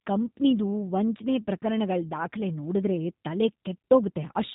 ಕಂಪ್ನಿದು ವಂಚ್ನೆ ಪ್ರಕರಣಗಳ್ ದಾಖಲೆ ನೋಡುದ್ರೆ ತಲೆ ಕೆಟ್ಟೋಗತ್ತೆ,